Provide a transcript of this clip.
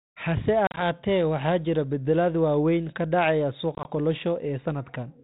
Hase ahaatee, waxaa jira beddelad waaweyn ka dhacaya suuqa kolosho ee sanadkan.